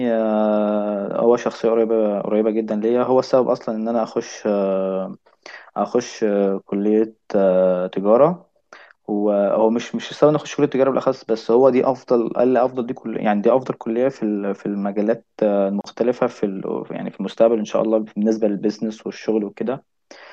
آه، هو شخصية قريبة قريبة جدا ليا هو السبب أصلا إن أنا أخش آه، أخش آه، كلية آه، تجارة هو هو مش مش السبب إن أخش كلية تجارة بالأخص بس هو دي أفضل قال لي أفضل دي كل يعني دي أفضل كلية في ال- في المجالات آه، المختلفة في ال- يعني في المستقبل إن شاء الله بالنسبة للبيزنس والشغل وكده